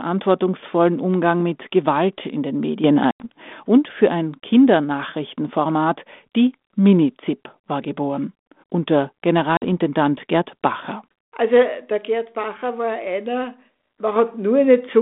verantwortungsvollen Umgang mit Gewalt in den Medien ein. Und für ein Kindernachrichtenformat, die Mini-ZIP, war geboren. Unter Generalintendant Gerd Bacher. Also der Gerd Bacher war einer, man hat nur nicht